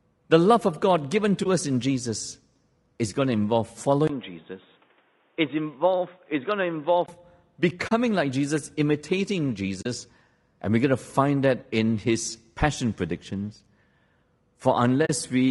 The love of God given to us in Jesus is going to involve following Jesus it's, involved, is going to involve becoming like Jesus, imitating Jesus, and we're going to find that in his passion predictions. For unless we